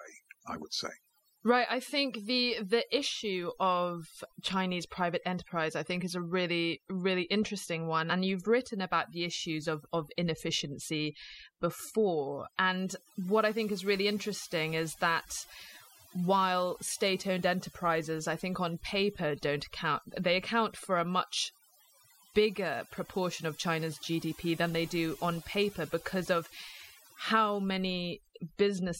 I would say. Right, I think the the issue of Chinese private enterprise I think is a really really interesting one and you've written about the issues of of inefficiency before and what I think is really interesting is that while state-owned enterprises I think on paper don't account they account for a much bigger proportion of China's GDP than they do on paper because of how many businesses